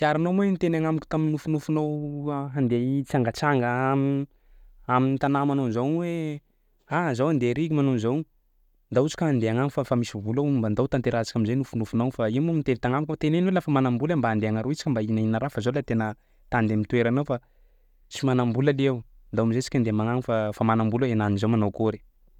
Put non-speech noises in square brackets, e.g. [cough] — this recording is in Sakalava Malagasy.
Tiaronao moa iha niteny agnamiko tamin'ny nofinofinao [hesitation] handeha hitsangatsanga am- amin'ny tanà manao an'zao igny hoe ah! Zaho andeha ariky manao an'zao ndao antsika andeha hagnagny fa fa misy vola ao mba andao tanterahantsika am'izay nofinofinao fa iha moa niteny tagnamiko hoe teneno aho lafa manam-bola mba andeha agnaroy tsika mba hinahina raha fa zao lahy tena ta andeha am'toerana ao fa tsy manam-bola lihy aho. Ndao am'zay tsika andeha magnagny fa fa manam-bola iha anany zao manao akôry?